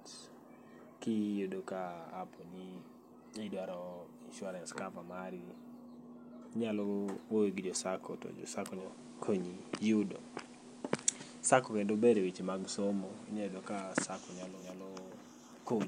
kiyudo ka app ni kiduaro insurance cover mari. Inyalo wuoyo gi jo Sacco to jo Sacco nyalo konyi yudo. Sacco kendo ber e weche mag somo, inyayudo ka Sacco nyalo konyi